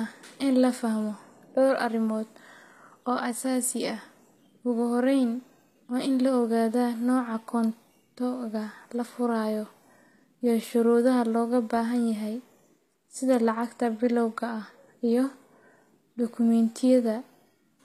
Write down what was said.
ah in la fahmo dhowr arrimood oo aasaasi ah. Ugu horreyn, waa in la ogaadaa nooca konto-ga la furayo iyo shuruudaha looga baahan yahay, sida lacagta bilowga ah iyo dukumentiyada